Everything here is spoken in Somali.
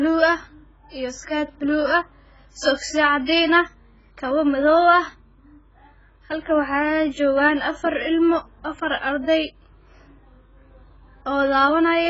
balug ah iyo iskad balug ah ,soksiyo cadin ah ,kabaa madow ah .Halka waxa jogan afraar ilmo, afaar ardey oo labanayo